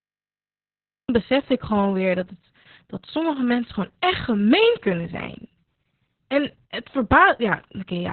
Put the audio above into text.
besefte ik gewoon weer dat, het, dat sommige mensen gewoon echt gemeen kunnen zijn. En het verbaast, ja, oké, ja.